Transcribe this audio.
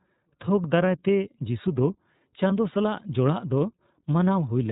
ᱛᱷᱚᱠ ᱫᱟᱨᱟᱭᱛᱮ ᱡᱤᱥᱩ ᱫᱚ ᱪᱟᱸᱫᱳ ᱥᱟᱞᱟᱜ ᱡᱚᱲᱟᱲ ᱫᱚ ᱢᱟᱱᱟᱣ ᱦᱩᱭ